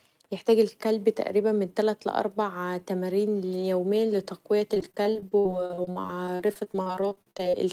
يحتاج الكلب تقريبا من تلت الي اربع تمارين يوميا لتقويه الكلب و معرفه مهارات